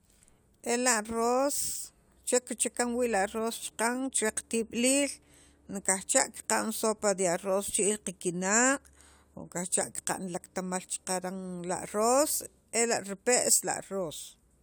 el arroz che kichakan wii' li arroz chaqan che qatib'iliil nikaj cha' qab'an sopa de arroz chi'iil qakinaq' o kajcha' ka'n laktamal che arroz ela' ripe's li arroz